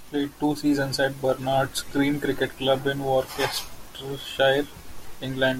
played two seasons at Barnards Green Cricket Club in Worcestershire, England.